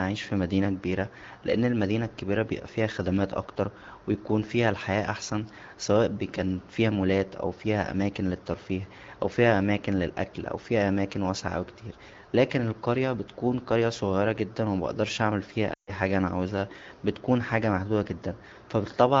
اعيش فى مدينة كبيره لان المدينة الكبيره بيبقى فيها خدمات اكتر و بيكون فيها الحياه احسن سواء كان فيها مولات او فيها اماكن للترفيه او فيها اماكن للاكل او فيها اماكن واسعه كتير لكن القريه بتكون قريه صغيره جدا ومبقدرش اعمل فيها حاجه انا عاوزها بتكون حاجه محدوده جدا فا بالطبع